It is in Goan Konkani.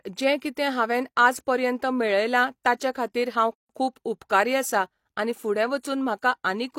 जें कितें हांवेंन आज पर्यंत मेळयलां ताचे खातीर हांव खूब उपकारी आसा आनी फुडें वचून म्हाका आनीकूय